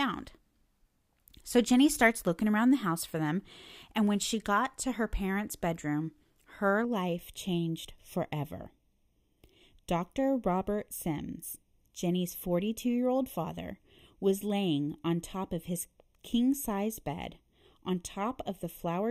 found. So Jenny starts looking around the house for them. And when she got to her parents' bedroom, her life changed forever. Dr. Robert Sims, Jenny's 42 year old father, was laying on top of his king size bed, on top of the flowered